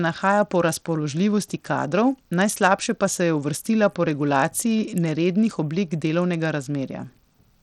nahaja po razpoložljivosti kadrov, najslabše pa se je uvrstila po regulaciji nerednih oblik delovnega razmerja.